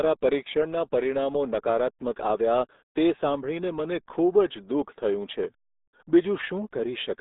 મારા પરીક્ષણના પરિણામો નકારાત્મક આવ્યા તે સાંભળીને મને ખૂબ જ દુઃખ થયું છે. બીજું શું કરી શકાય?